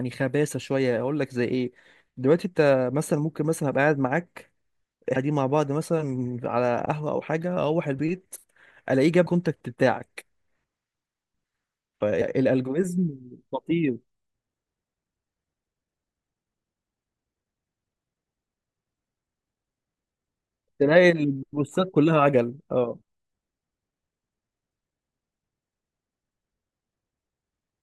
خباثه شويه اقول لك زي ايه دلوقتي انت مثلا ممكن مثلا ابقى قاعد معاك احنا قاعدين مع بعض مثلا على قهوه او حاجه اروح البيت الاقيه جاب الكونتاكت بتاعك فالالجوريزم خطير تلاقي البوستات كلها عجل اه